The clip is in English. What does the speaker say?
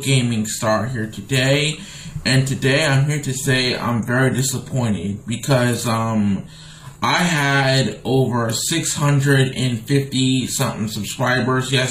Gaming Star here today, and today I'm here to say I'm very disappointed because um, I had over 650 something subscribers